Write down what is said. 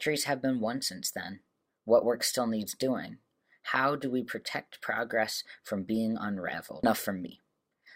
victories have been won since then? What work still needs doing? How do we protect progress from being unraveled? enough from me.